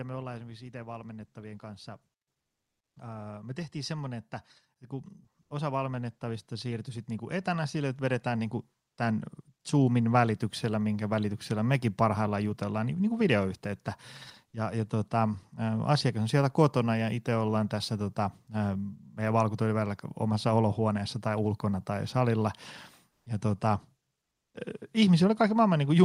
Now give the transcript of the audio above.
me ollaan esimerkiksi itse valmennettavien kanssa, ää, me tehtiin semmoinen, että kun osa valmennettavista siirtyi sitten niinku etänä sille, että vedetään niinku tämän Zoomin välityksellä, minkä välityksellä mekin parhaillaan jutellaan, niin, kuin niinku videoyhteyttä. Ja, ja tota, asiakas on sieltä kotona ja itse ollaan tässä tota, ä, meidän valkutoivällä omassa olohuoneessa tai ulkona tai salilla. Ja tota, ihmisillä oli kaiken maailman niin